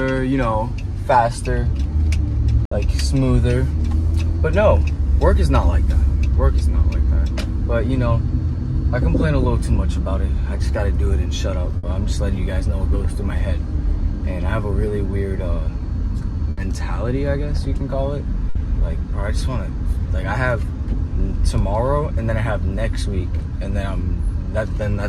you know faster like smoother but no work is not like that work is not like that. But you know, I complain a little too much about it. I just gotta do it and shut up. But I'm just letting you guys know what goes through my head. And I have a really weird uh, mentality, I guess you can call it. Like, I just wanna, like, I have tomorrow and then I have next week and then I'm that then that's